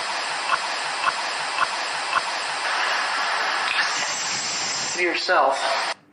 yourself.